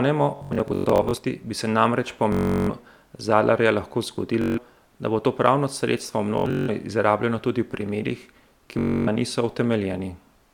v negotovosti, bi se namreč po Zalarja lahko zgodilo, da bo to pravno sredstvo množično izrabljano tudi v primerih, ki niso utemeljeni.